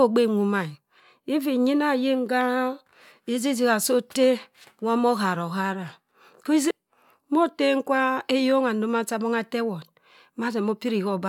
khogbe nwoma e, evin yina ayin kha issisigha sotteh wa omoharohara e. motem kwa eyonghan ndoma chiwa bongha attoewort ma se ma opiri habadah